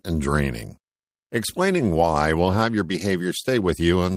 and draining. Explaining why will have your behavior stay with you